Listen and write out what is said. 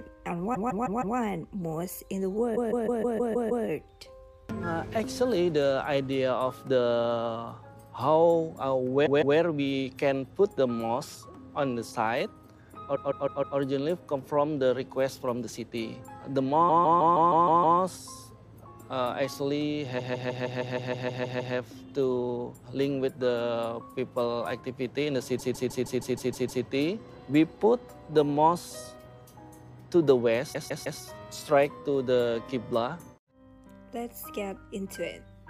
most in the world. Uh, actually, the idea of the how uh, where we can put the mosque on the site originally come from the request from the city. The mosque uh, actually have to link with the people activity in the city. We put the mosque to the west, strike to the Qibla. Let's get into it.